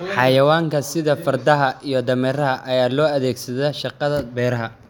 Xayawaanka sida fardaha iyo dameeraha ayaa loo adeegsadaa shaqada beeraha.